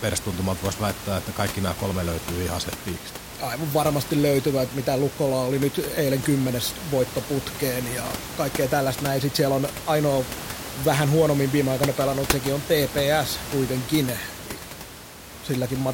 perstuntumat voisi väittää, että kaikki nämä kolme löytyy ihan sieltä piikistä. Aivan varmasti löytyvät, mitä Lukkola oli nyt eilen kymmenes voittoputkeen ja kaikkea tällaista näin. Sitten siellä on ainoa vähän huonommin viime aikoina pelannut, sekin on TPS kuitenkin, silläkin